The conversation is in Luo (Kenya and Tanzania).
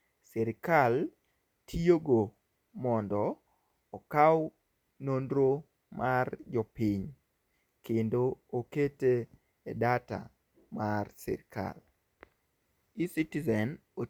sirkal tiyogo mondo okaw nonro mar jopiny. Kendo okete e data mar sirkal. E citizen